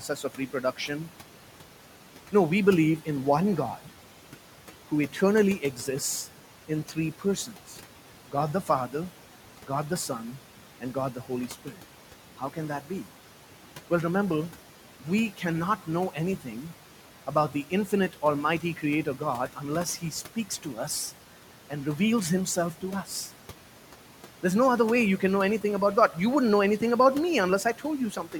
process of reproduction. No, we believe in one God who eternally exists in three persons God the Father, God the Son, and God the Holy Spirit. How can that be? Well, remember, we cannot know anything about the infinite, almighty Creator God unless He speaks to us and reveals Himself to us. There's no other way you can know anything about God. You wouldn't know anything about me unless I told you something